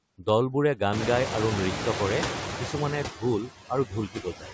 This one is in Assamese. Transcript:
দলবোৰে গান গায় আৰু নৃত্য কৰে, কিছুমানে ঢোল আৰু ঢুল্‌কী বজাইছে।